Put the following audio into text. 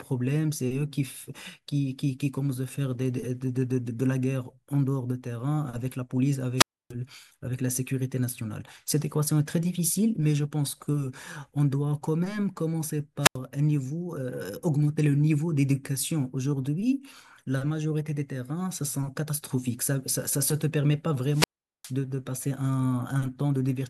problèmes, c'est eux qui, f- qui, qui, qui commencent à faire des, des- des- des- des- de la guerre en dehors de terrain avec la police, avec le- avec la sécurité nationale. Cette équation est très difficile, mais je pense que on doit quand même commencer par un niveau, euh, augmenter le niveau d'éducation. Aujourd'hui, la majorité des terrains, ça sent catastrophique. Ça, ça, ça, ça te permet pas vraiment de, de passer un, un temps de divertissement